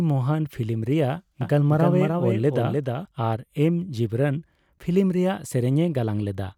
Mohan film ᱨᱮᱭᱟᱜ ᱜᱟᱞᱢᱟᱨᱟᱣᱮ ᱚᱞ ᱞᱮᱫᱟ ᱟᱨ ᱮᱢ ᱡᱤᱵᱽᱨᱟᱱ ᱯᱷᱤᱞᱤᱢ ᱨᱮᱭᱟᱜ ᱥᱮᱨᱮᱧ ᱮ ᱜᱟᱞᱟᱝ ᱞᱮᱫᱟ ᱾